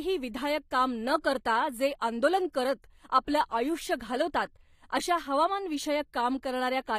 विधायक काम न करता जे आंदोलन करत आपलं आयुष्य घालवतात अशा हवामानविषयक काम करणाऱ्या